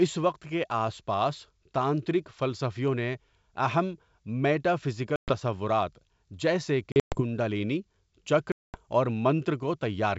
اس وقت کے آس پاس، تانترک فلسفیوں نے اہم میٹافزیکل تصورات جیسے کہ کنڈالینی، چکرا اور منتر کو تیار